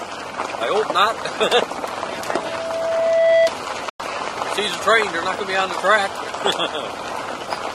hope not. sees a train, they're not going to be on the track.